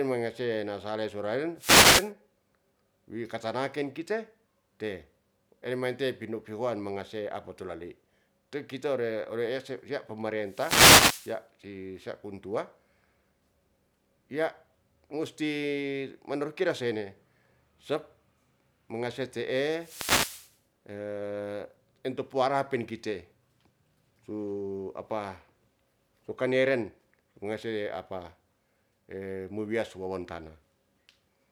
mangase nasale suraren, wi katanakin kite, te emain te pinu pihoan mangase apa tu lalei. Te kite ore ese ya' pemerentah ya' ti sia kuntua ya' musti menurukira sene sep mangase te'e ento puarapen kite, su apa, su kaneren mangase apa mawiyas wawontana